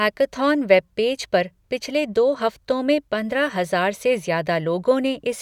hackathon webpage पर पिछले दो हफ्तों में पंद्रह हजार से ज्यादा लोगों ने